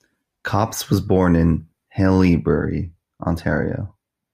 Copps was born in Haileybury, Ontario.